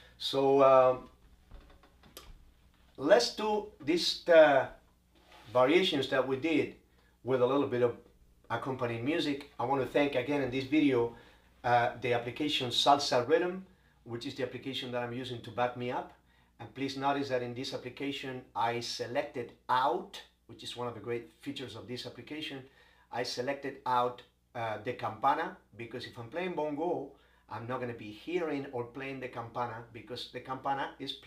so uh, let's do these uh, variations that we did with a little bit of accompanying music. I want to thank again in this video uh, the application Salsa Rhythm, which is the application that I'm using to back me up. And please notice that in this application, I selected out, which is one of the great features of this application, I selected out uh, the campana because if I'm playing bongo, I'm not going to be hearing or playing the campana because the campana is